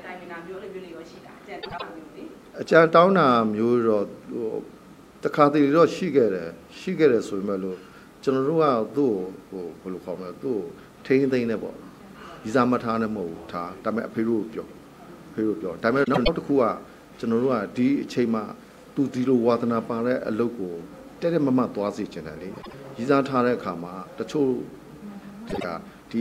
တိုင်ပင်တာမျိုးလိုမျိုးလေးရောရှိတာအကျန်တောင်းတာမျိုးလေအကျန်တောင်းတာမျိုးတော့ဟိုတခါတလေတော့ရှိခဲ့တယ်ရှိခဲ့တယ်ဆိုပေမဲ့လို့ကျွန်တော်တို့ကသူ့ကိုဟိုဘယ်လိုခေါ်မလဲသူ့ကိုထိန်းသိမ်းနေပေါ့ဗီဇာမထားနဲ့မဟုတ်ဘူးထားဒါပေမဲ့အဖေတို့ကိုပြောအဖေတို့ပြောဒါပေမဲ့နောက်တစ်ခုကကျွန်တော်တို့ကဒီအချိန်မှာသူဒီလိုဝါသနာပါတဲ့အလုပ်ကိုတဲ့တဲ့မမသွားစေချင်တယ်လေရည်စားထားတဲ့အခါမှာတချို့ဒီဟာဒီ